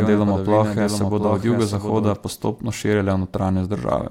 krajevne padavine, deloma plohe, se bodo od jugozahoda postopno širile v notranjost države.